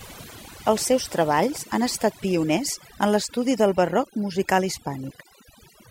Els seus treballs han estat pioners en l'estudi del barroc musical hispànic.